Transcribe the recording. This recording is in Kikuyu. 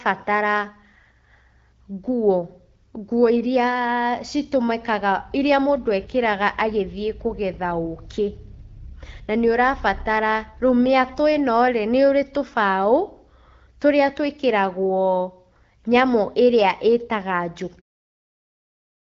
ũrabatara nguo, nguo iria citũmĩkaga, iria mũndũ ekĩraga agĩthiĩ kũgetha ũkĩ. Na nĩ ũrabatara, rĩu mĩatũ ĩno rĩ, nĩ ũrĩ tũbaũ tũrĩa tũĩkĩragwo nyamũ ĩrĩa ĩtaga njũkĩ,